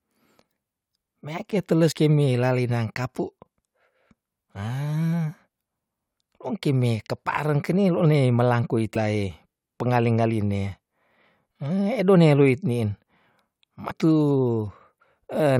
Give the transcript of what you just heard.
meake teles ke mi lalinang kapu, "hah" ongkime kepa aren kene lo ne melangkui tilae pengali- ngaline "heh" edo neolitnin maantu